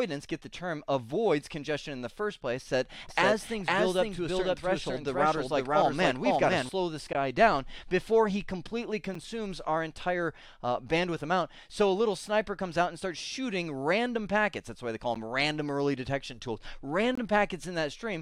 get the term, avoids congestion in the first place that as things build up to a certain threshold, the router's like, oh man, we've got to slow this guy down before he completely consumes our entire uh, bandwidth amount. So a little sniper comes out and starts shooting random packets. That's why they call them random early detection tools. Random packets in that stream